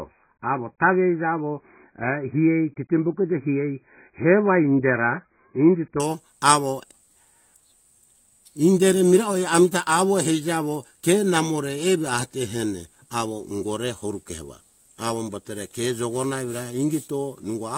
amo tawe jawo eh isiei tetembuko dehiei sewai inderi indito awo inderi miroi amta awo ijawo ke namore evi atetene awo ungore orukewa awo umbotore ke jogo na evira indito nungo